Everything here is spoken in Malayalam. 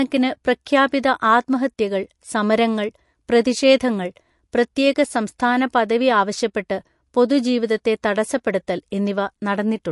പ്രഖ്യാപിത ആത്മഹത്യകൾ, സമരങ്ങൾ, പ്രതിഷേധങ്ങൾ, പ്രത്യേക സംസ്ഥാന പദവി ആവശ്യപ്പെട്ട് പൊതുജീവിതത്തെ തടസ്സപ്പെടുത്തൽ എന്നിവ നടന്നിട്ടുണ്ട്.